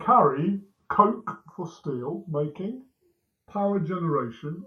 carry coke for steel making, power generation